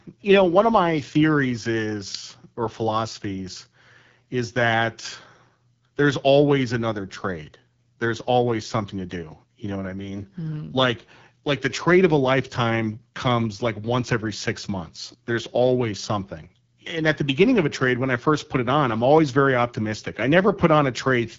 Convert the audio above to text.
you know one of my theories is or philosophies is that there's always another trade there's always something to do you know what i mean mm like like the trade of a lifetime comes like once every six months there's always something and at the beginning of a trade, when I first put it on, I'm always very optimistic. I never put on a trade